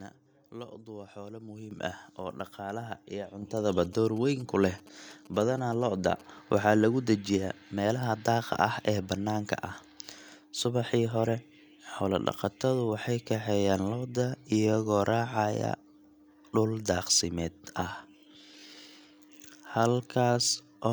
lo’du waa xoolo muhiim ah oo dhaqaalaha iyo cuntadaba door weyn ku leh. Badanaa lo’da waxaa lagu daajiyaa meelaha daaqa ah ee bannaanka ah. Subaxii hore, xoolo-dhaqatadu waxay kaxeeyaan lo’da iyagoo raacaya dhul daaqsimeed ah, halkaas